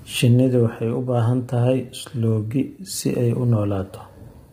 Shinnidu waxay u baahan tahay sloggi si ay u noolaato.